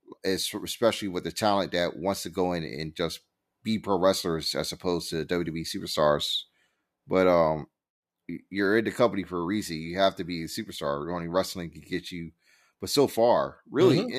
especially with the talent that wants to go in and just be pro wrestlers as opposed to WWE superstars. But um, you're in the company for a reason. You have to be a superstar. Only wrestling can get you but so far, really, mm-hmm.